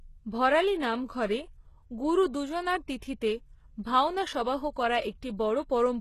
ভরালী নামঘরে গুরু দুজনার তিথিতে ভাওনা সবাহ করা একটি বড় পরম্পরা।